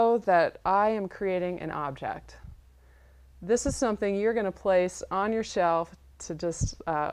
that I am creating an object. This is something you're going to place on your shelf to just uh,